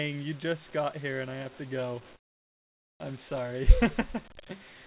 dang, you just got here and I have to go. I'm sorry.